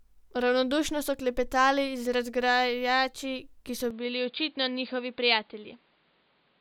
Ravnodušno so klepetali z razgrajači, ki so bili očitno njihovi prijatelji.